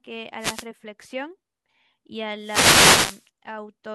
que a la reflexión y a la ah,